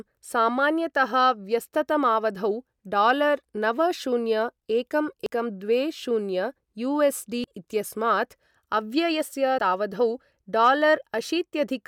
सामान्यतः व्यस्ततमावधौ डालार् नव शून्य एकं एकं द्वे शून्य यु.एस्.डि. इत्यस्मात्, अव्यस्यतावधौ डालर्अशीत्यधिक